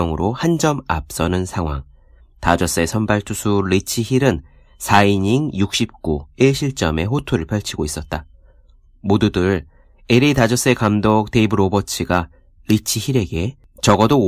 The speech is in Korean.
0으로 한 점 앞서는 상황. 다저스의 선발 투수 리치 힐은 4이닝 69 1실점의 호투를 펼치고 있었다. 모두들 LA 다저스의 감독 데이브 로버츠가 리치 힐에게 적어도